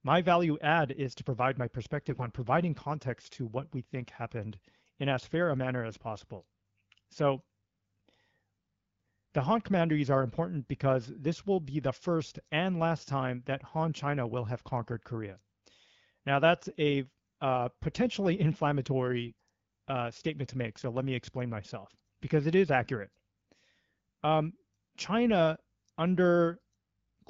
My value add is to provide my perspective on providing context to what we think happened in as fair a manner as possible. So, the Han commanderies are important because this will be the first and last time that Han China will have conquered Korea. Now, that's a uh, potentially inflammatory uh, statement to make, so let me explain myself because it is accurate. Um, China, under